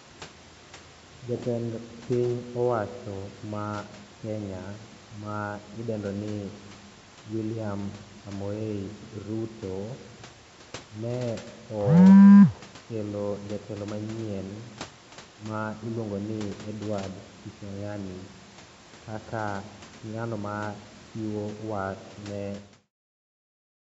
Jatend piny owacho makenya ma idendoni William Samoei Ruto ne okelo jatelo manyien ma iluongoni Edward Kisiang'ani kaka ng'anomachiwo wach ne weche